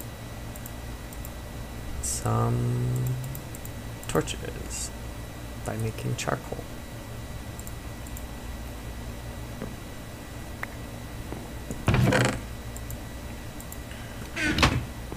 some torches by making charcoal.